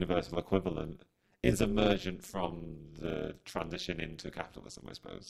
universal equivalent, is emergent from the transition into capitalism, I suppose.